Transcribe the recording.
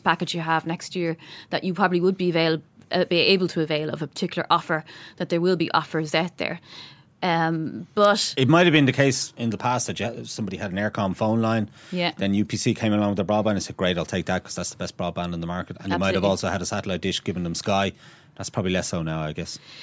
package you have next year, that you probably would be available, uh, be able to avail of a particular offer. That there will be offers out there. Um, but it might have been the case in the past that you, somebody had an Eircom phone line. Yeah. Then UPC came along with their broadband and said, "Great, I'll take that because that's the best broadband in the market." And Absolutely. you might have also had a satellite dish giving them Sky, that's probably less so now, I guess.